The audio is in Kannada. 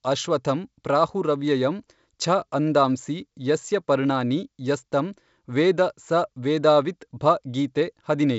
ಅಶ್ವತ್ಥಂ ಪ್ರಾಹುರವ್ಯಯಂ ಛ ಅಂದಾಂಸಿ ಯಸ್ಯ ಪರ್ಣಾನಿ ಯಸ್ತಂ ವೇದ ಸ ವೇದಾವಿತ್ ಭ ಗೀತೆ ಹದಿನೈದು.